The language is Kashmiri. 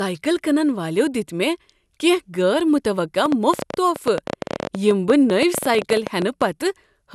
سایکل کٕنن والیو دتۍ مےٚ کیٚنٛہہ غیر متوقع مفت تحفہٕ ییٚمۍ بہٕ نوٚو سایکل ہینہٕ پتہٕ